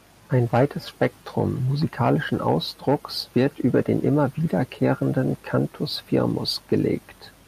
Ein weites Spektrum musikalischen Ausdrucks wird über den immer wiederkehrenden Cantus firmus gelegt.